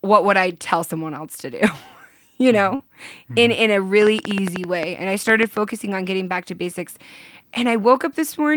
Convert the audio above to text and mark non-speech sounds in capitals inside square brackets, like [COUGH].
what would I tell someone else to do? [LAUGHS] you know, mm-hmm. in mm-hmm. in a really easy way. And I started focusing on getting back to basics. And I woke up this